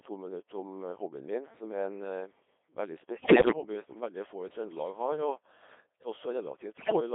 i to minutter om hobbyen min, som er en veldig spesiell hobby som veldig få i Trøndelag har, og også relativt få i